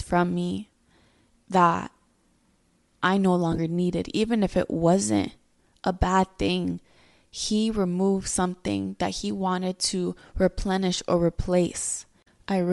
from me that I no longer needed, even if it wasn't a bad thing. He removed something that He wanted to replenish or replace. I